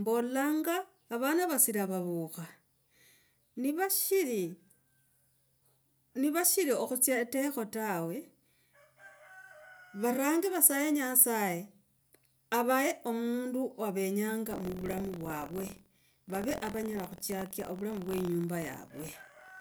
Mbolanga avana vasiri avavukha, nivashiri, nivashiri okhutsia tekho tawe varange vasale nyasaye avehe omundu wavenyanga muvulamu vwavo. Vave avanyela khuchakia ovulamu vwe inyumba yavwe.